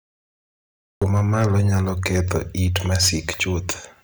ma malo nyalo ketho it masik chuth.